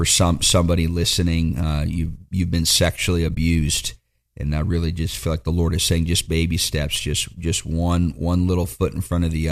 for some somebody listening. Uh, you you've been sexually abused, and I really just feel like the Lord is saying, just baby steps, just just one one little foot in front of the